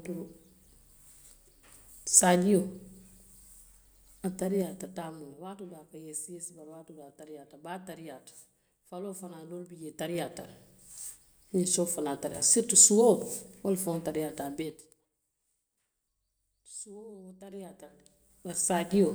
Kaatuŋ saajio a tarayaata taamoo la waatoo doo a ka yeesi yeesi le waatoo doo a tarayaata baa tarayaata faloo fanaŋ doo bijee a tarayaata, ninsoo fanaŋ tarayaata sirituu suo wo le faŋo tarayaata a bee ti, suo woo, wo tarayaata le bari saajio wo